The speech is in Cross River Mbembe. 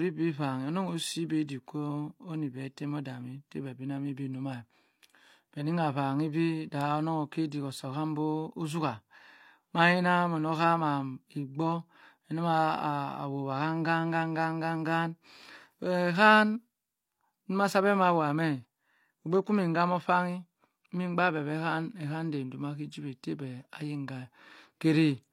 igban onong osi iddik kho ni beh ettem odami heh bhe binah kibeh dumah bhe ningha gbanibi ddah onong okih iddik osah ohambo ozuah maina monohama igbor bememah whowha angan angan angan angan ehan yinah sabeh amah wha meb ogbe kimi gham okpiyin mme bha beh, ehandey dduma hijiweh heh bhe yingha